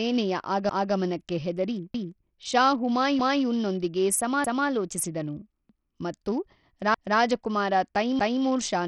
ಸೇನೆಯ ಆಗಮನಕ್ಕೆ ಹೆದರಿ ಷಾ ಹುಮಾಯೂನ್‌ನೊಂದಿಗೆ ಸಮಾಲೋಚಿಸಿದನು ಮತ್ತು ರಾಜಕುಮಾರ ತೈಮೂರ್